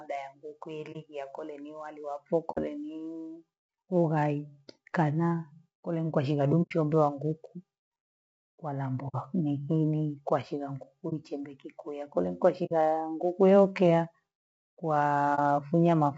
labda ya nguku ili ya kula ni wali, yakukwo ni nini, ughai kana kule nikwashika dumshombe ya nguku, walambwa mitheni kwashika nku chendikikuya kule nko shika nguku yokea, kwaa funya